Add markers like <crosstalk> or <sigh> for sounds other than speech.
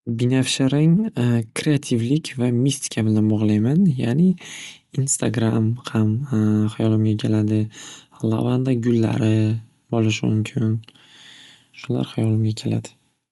Binafsha rang <hesitation> kreativlik va mistika bilan bog'layman ya'ni instagram ham <hesitation> hayolimga keladi lavanda gullari bo'lishi mumkin shular hayolimga keladi.